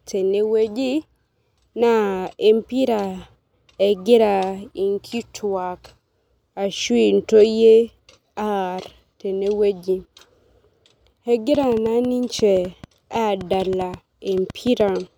tenewueji na empira egira nkituak ashu intoyie aar egira na ninche adala